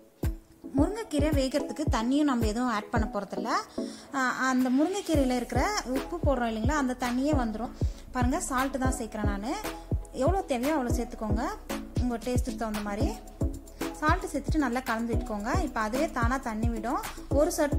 முருங்கைக்கீரை வேகிறதுக்கு தண்ணியும் நம்ம எதுவும் ஆட் பண்ண போகிறதில்ல அந்த முருங்கைக்கீரையில் இருக்கிற உப்பு போடுறோம் இல்லைங்களா அந்த தண்ணியே வந்துடும் பாருங்கள் சால்ட்டு தான் சேர்க்குறேன் நான் எவ்வளோ தேவையோ அவ்வளோ சேர்த்துக்கோங்க உங்கள் டேஸ்ட்டுக்கு தகுந்த மாதிரி சால்ட்டு சேர்த்துட்டு நல்லா கலந்து விட்டுக்கோங்க இப்போ அதுவே தானாக தண்ணி விடும் ஒரு சொட்டு